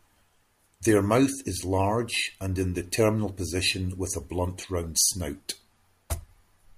Their mouth is large and in the terminal position with a blunt round snout.